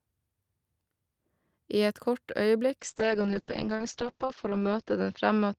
I et kort øyeblikk steg han ut på inngangstrappa for å møte den fremmøtte